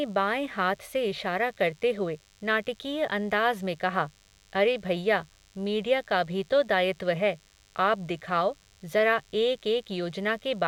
बाएं हाथ से इशारा करते हुए, नाटकीय अंदाज़ में कहा, अरे भइया, मीडिया का भी तो दायित्व है, आप दिखाओ, ज़रा एक एक योजना के